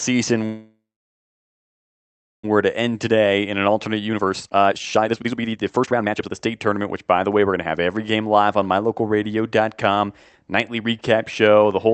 season were to end today in an alternate universe. Uh, shy, this, these would be the, the first round matchups of the state tournament, which, by the way, we're going to have every game live on mylocalradio.com. Nightly recap show, the whole